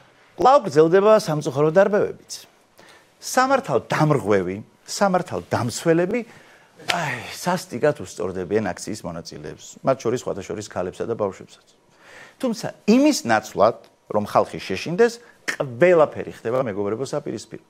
კლავ გრძელდება სამწუხარო დარბევებიც სამართალ დამრღვევი სამართალ დამცველები აი, სასტიკად უსწორდებიან აქციის მონაწილეებს, მათ შორის სხვადასხვა ქალებსა და ბავშვებსაც. თუმცა იმის ნაცვლად, რომ ხალხი შეშინდეს, ყველაფერი ხდება მეგობრებო საპირისპიროდ.